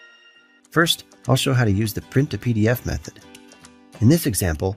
First, I'll show how to use the print to PDF method. In this example,